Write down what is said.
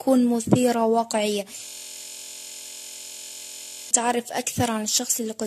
تكون مثيرة وواقعية، يتعرف أكثر عن الشخص اللي